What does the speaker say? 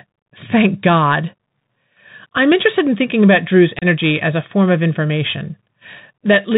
Thank God. I'm interested in thinking about Drew's energy as a form of information that